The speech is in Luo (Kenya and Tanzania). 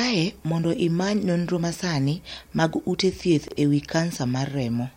kae mondo imany nonro masani mag ute thieth e wii kansa mar remo.